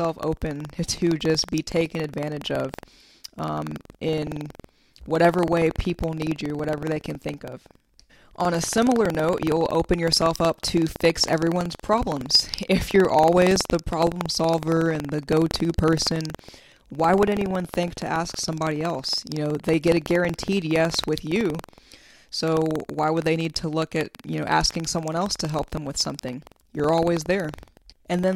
open to just be taken advantage of um, in whatever way people need you, whatever they can think of. On a similar note, you'll open yourself up to fix everyone's problems. If you're always the problem solver and the go to person, why would anyone think to ask somebody else? You know, they get a guaranteed yes with you. So why would they need to look at, you know, asking someone else to help them with something? You're always there. And then